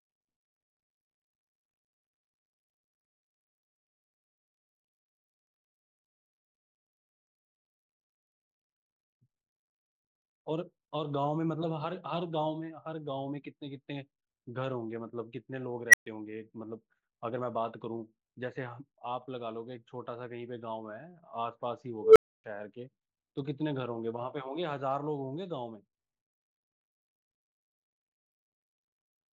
और और गांव में मतलब हर हर गांव में हर गांव में कितने कितने घर होंगे मतलब कितने लोग होंगे एक मतलब अगर मैं बात करूं जैसे हम आप लगा लोगे एक छोटा सा कहीं पे गांव है आसपास ही होगा शहर के तो कितने घर होंगे वहां पे होंगे हजार लोग होंगे गांव में